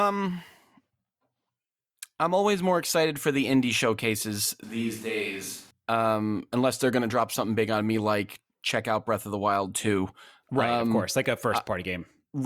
Um, I'm always more excited for the indie showcases these days, um, unless they're going to drop something big on me, like check out Breath of the Wild 2. Right, um, of course, like a first party uh, game.